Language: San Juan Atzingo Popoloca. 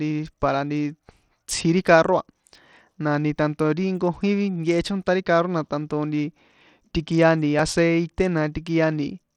nti para tsji ri carro a na nti tanto ri nkojin ri nkehe chónṭa ri carro na tanto nti tikia nti aceite na tikia nti